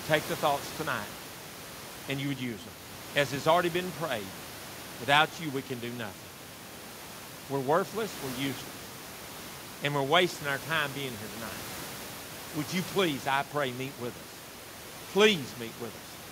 take the thoughts tonight and you would use them. As has already been prayed, without you we can do nothing. We're worthless, we're useless, and we're wasting our time being here tonight. Would you please, I pray, meet with us? Please meet with us.